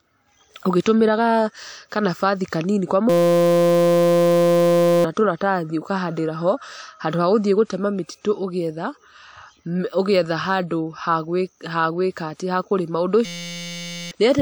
ũgĩtũmĩra kanabathi kanini. Kwa tũratathi ũkahandĩra ho, handũ ha gũthiĩ gũtema mĩtitũ ũgĩetha ũgĩetha handũ ha ha gwĩka atĩ, ha kũrĩma. Ũndúũũcio nĩ atĩ